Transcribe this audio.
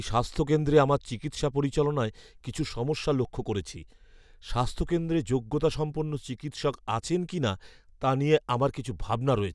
স্বাস্থ্য কেন্দ্রে আমার চিকিৎসা পরিচালনায় কিছু সমস্যা লক্ষ্য করেছি। স্বাস্থ্যকেন্দ্রে যোগ্যতাসম্পন্ন চিকিৎসক আছেন কি না, তা নিয়ে আমার কিছু ভাবনা